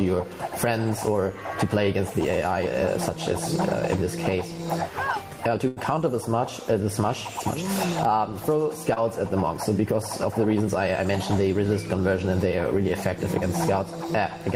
your friends or to play against the AI uh, such as uh, in this case uh, to counter the smush, uh, the smush, smush um, throw scouts at the monks. So because of the reasons I, I, mentioned, they resist conversion and they are really effective against scouts, uh,